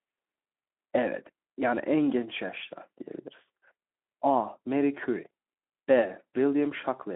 Evet. Yani en genç yaşta diyebiliriz. A. Marie Curie B. William Shockley